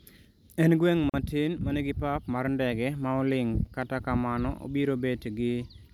En gweng' matin manigi pap mar ndege maoling' kata kamano obiro bet gi